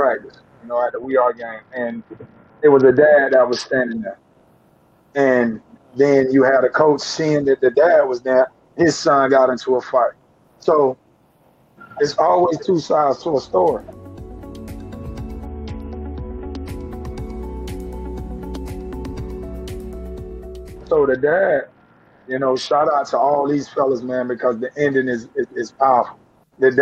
practice, you know, at the We Are game, and it was a dad that was standing there, and then you had a coach seeing that the dad was there, his son got into a fight. So it's always two sides to a story. So the dad you know, shout out to all these fellas, man, because the ending is is, is powerful. The